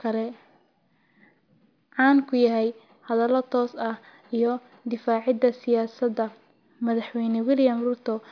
kale caan ku yahay hadallo toos ah iyo difaacidda siyaasadda madaxweyne William Ruto,